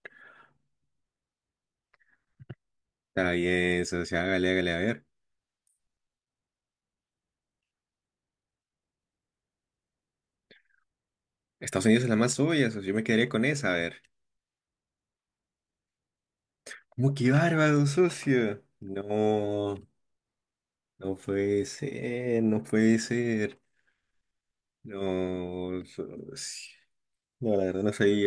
Está bien, socio, hágale, hágale, a ver. Estados Unidos es la más suya, socio, yo me quedaría con esa, a ver. ¿Cómo que bárbaro, socio? No, no puede ser, no puede ser. No, socio. No, la verdad no sabía,